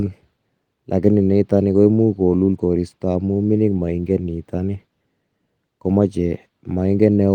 Lakini nitol koimuch kolul koristo amuu mining' maing'et nitoni. Komache mainget